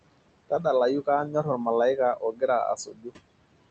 tadalayu kaanyor ormalaika ogira asuju